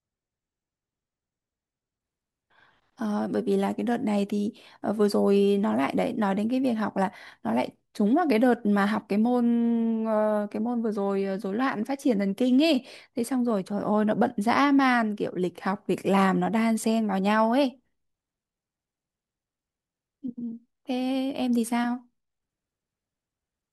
Ờ, bởi vì là cái đợt này thì ờ, vừa rồi nó lại đấy nói đến cái việc học là nó lại trúng vào cái đợt mà học cái môn ờ, cái môn vừa rồi ờ, rối loạn phát triển thần kinh ấy thế xong rồi trời ơi nó bận dã man kiểu lịch học việc làm nó đan xen vào nhau ấy Ừ. thế em thì sao